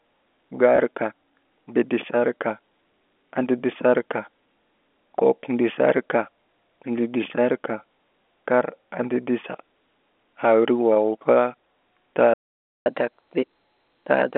garka mbidisarka didisarka, andidisarka, kok ndisarka, ndidisarka, kar andidisa, aawirik waagu kaa taadak ti, tadak